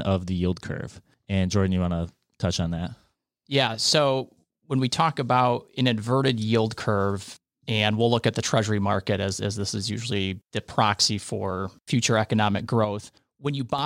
of the yield curve. And Jordan, you want to touch on that? Yeah. So when we talk about an inverted yield curve, and we'll look at the treasury market as, as this is usually the proxy for future economic growth when you buy